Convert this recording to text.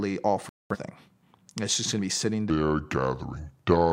all for nothing it's just going to be sitting there gathering dust